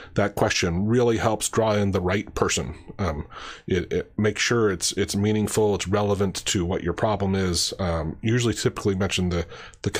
that question really helps draw in the right person. Um, it, it makes sure it's it's meaningful, it's relevant to what your problem is. Um, usually, typically mention the the